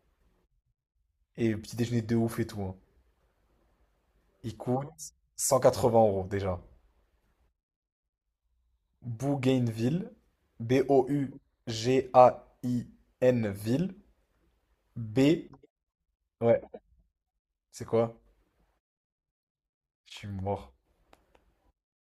Et petit déjeuner de ouf et tout. hein. Il coûte 180 euros déjà. Bougainville, B-O-U-G-A-I-N-Ville, B, ouais, c'est quoi? Je suis mort.